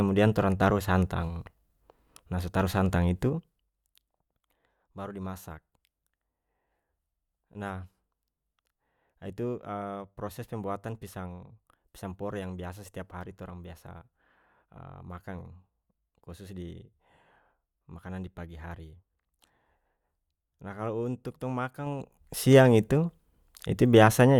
kemudian tong taruh santang nah so taruh santang itu baru dimasak nah itu proses pembuatan pisang-pisang pore yang biasa stiap hari torang biasa makang khusus di makanan di pagi hari nah kalu untuk tong makang siang itu-itu biasa